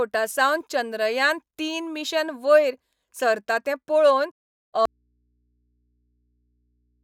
चंद्रयान तीन मिशन वयर सरता तें पळोवन सगल्यांचींच.